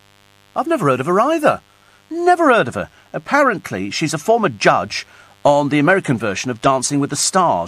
I've never heard of her either. Never heard of her. Apparently, she's a former judge on the American version of Dancing with the Stars.